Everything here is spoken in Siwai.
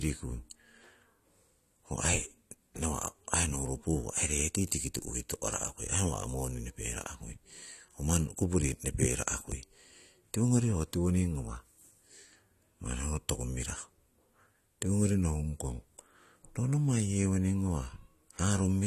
toirikui ho aii nawa' nouru tiko tu'ki to'rakui, nawa' moni noperakui nawa' manni nopera'kui kupuri nopera'kui. Tiwongori ho tiwoning ngawa manni ho toku mirahu. Tiwongori nohungkong, ro nommai yewoning ngawah aarung